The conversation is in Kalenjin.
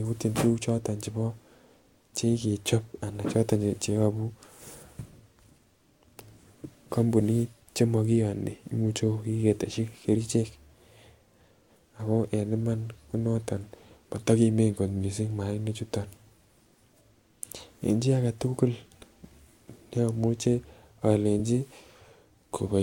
kebutyin tukuk choton chebo chekikechob anan choton cheyobu kompunit chemokiyoni imuche ko kiketeshi kerichek ako en Iman ko noton moto kimen kot missing mainik chuton en chii agetukul neomuche olenchi koboishen